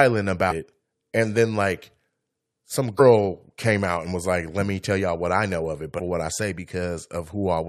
silent about it and then like some girl came out and was like, "Let me tell y'all what I know of it, but what I say because of who I